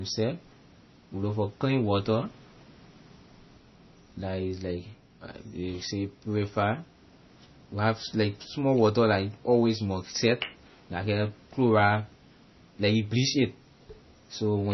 themself, you look for clean water la is like ley say purify like small water la you always must help la get chloride like you bleech it so when